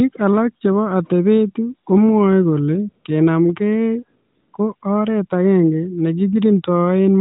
alak chebo atebet komwoei kole kenamgei ko oreet agenge ne kigirindoe